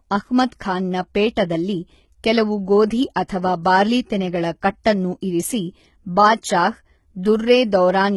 ಅಹ್ಮದ್ ಖಾನ್‌ನ ಪೇಟದಲ್ಲಿ ಕೆಲವು ಗೋಧಿ ಅಥವಾ ಬಾರ್ಲಿ ತೆನೆಗಳ ಕಟ್ಟನ್ನು ಇರಿಸಿ ಬಾದಶಾಹ್, ದುರ್ರ್-ಇ-ದೌರಾನ್